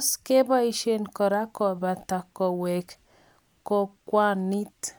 kebaishe kora kopata kaweeg kongwanit